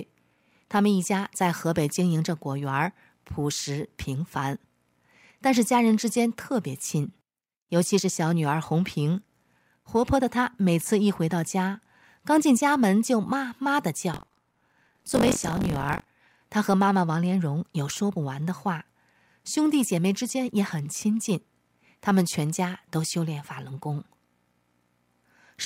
他们一家在河北经营着果园，朴实平凡，但是家人之间特别亲，尤其是小女儿红萍，活泼的她每次一回到家，刚进家门就“妈妈”的叫。作为小女儿，她和妈妈王连荣有说不完的话。兄弟姐妹之间也很亲近，他们全家都修炼法轮功。是